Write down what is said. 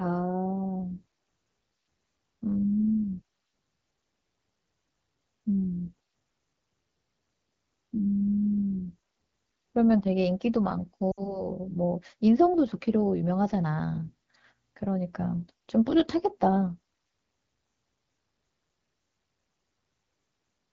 아, 음, 음, 음. 그러면 되게 인기도 많고, 뭐, 인성도 좋기로 유명하잖아. 그러니까 좀 뿌듯하겠다.